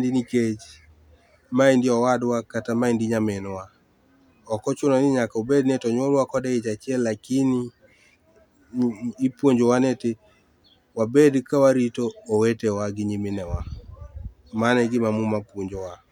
nikech maendi owadwa kata maendi nyaminwa. Ok ochuno ni nyaka obed ni onyuolwa e ich achiel lakini ipuonjwa ni eti wabed ka warito owetewa gi nyimine wa .Mano e gima muma puonjowa